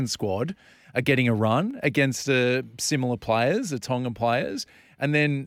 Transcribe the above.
squad, are getting a run against uh, similar players, the Tongan players, and then